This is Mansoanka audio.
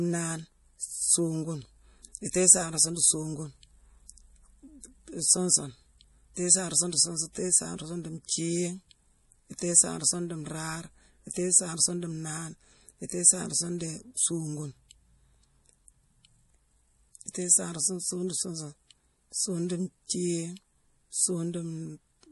nnaane, songune, itééghi sanrasongh dii songune, suun sune, itééghi sanrasongh dii suun sune, itééghi sanrasongh dii nthiigh, itééghi sanrasoongh dii nraare, itééghi sanrasongh dii nnaane, itééghi sanrasongh dii songune, itééghi sanrasongh songune dii suun sune, songune dii nthiigh, songune dii